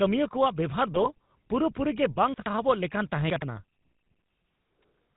ᱠᱟᱹᱢᱤᱭᱟᱹ ᱠᱚᱣᱟᱜ ᱵᱮᱣᱦᱟᱨ ᱫᱚ ᱯᱩᱨᱟᱹᱯᱩᱨᱤ ᱜᱮ ᱵᱟᱝ ᱥᱟᱦᱟᱣᱚᱜ ᱞᱮᱞᱟᱱ ᱛᱟᱦᱮᱸ ᱠᱟᱱᱟ ᱾